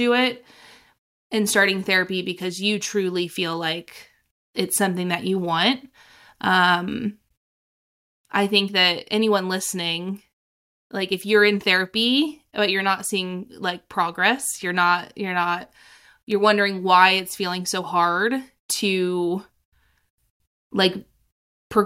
do it and starting therapy because you truly feel like it's something that you want. Um, I think that anyone listening, like if you're in therapy but you're not seeing like progress, you're not you're not you're wondering why it's feeling so hard to like